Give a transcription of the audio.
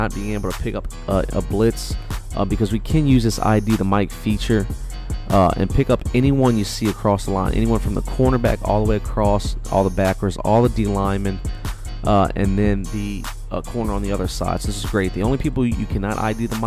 not being able to pick up uh, a blitz uh, because we can use this ID the Mike feature uh, and pick up anyone you see across the line, anyone from the cornerback all the way across, all the backers, all the D linemen, uh, and then the uh, corner on the other side. So this is great. The only people you cannot ID the